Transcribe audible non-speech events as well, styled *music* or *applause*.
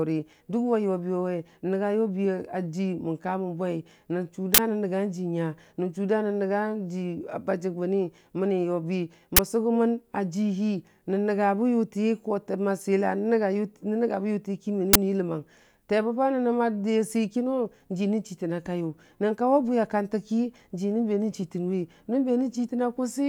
*unintelligible* wai yʊbi we, nənga yʊbi we a jʊ mən ka mən bwei, nən chʊ da nən nəngu ji nyu, nən chʊ da nən nənga ji ba jigbəni, məni yʊbi mən sʊgʊ mən a jʊ, hi, nənga bə yʊtii ki, təma siila ki mebənnui ləmang. tebəba nənəm a diya səi kinoo, nji nən chitənna kaiyu, nən kawobi a kani ki ji nən be nən chitənwi, nən ba nən chitanna kʊsi,